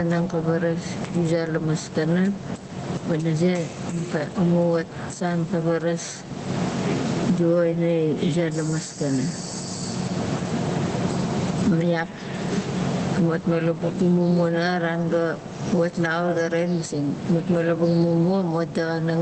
ka varas ka uza la maskana wana ze amu wat san ka varas di woxinang uza la maskana ma yak a matmalabuk imumua nanga a ran ga wat laxur ma ga rain masing matmalabuk imumua mo daxa hanga